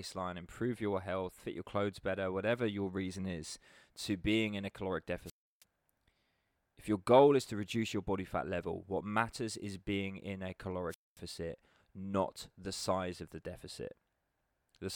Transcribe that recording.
waistline, improve your health, fit your clothes better, whatever your reason is to being in a caloric deficit, if your goal is to reduce your body fat level, what matters is being in a caloric deficit, not the size of the deficit. The